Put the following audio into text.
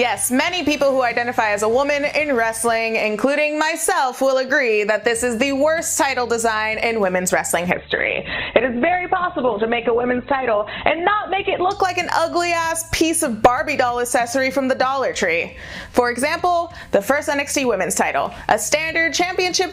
Yes, many people who identify as a woman in wrestling, including myself, will agree that this is the worst title design in women's wrestling history. It is very possible to make a women's title and not make it look like an ugly ass piece of Barbie doll accessory from the Dollar Tree. For example, the first NXT women's title, a standard championship